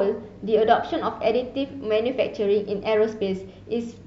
whole the adoption of additive manufacturing in aerospace is